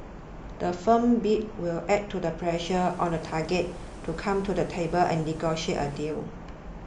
the firm bid will add to the pressure on the target to come to the table and negotiate a deal